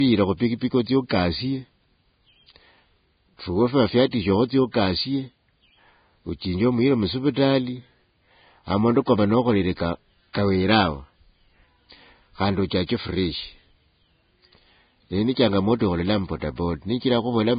eshiviyire khu piki piki otsie okasye, so, fyatishekho otsie okasye, ochinje omuyire musivitali,, amondo kova nokholire kawere hao. Khandi ochache fresh, eyi ji changamoto ya khulola mu bodaboda. Ni chira khuvola